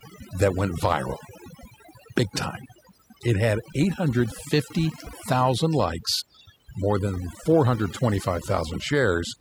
that went viral. Big time. It had 850,000 likes, more than 425,000 shares,